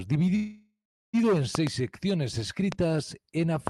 dividido en seis secciones escritas en